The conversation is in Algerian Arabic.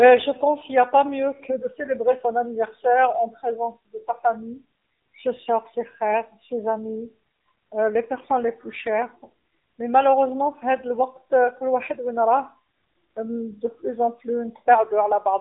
مانظنش كاين خير من أنك تحتفل بيوم ميلادك في وجود العايله، خاوته خواتاته، اصدقائه ناس لعزاز، مع الأسف في هذا الوقت كل واحد وين راه، و لكثر هي نتفاعلو على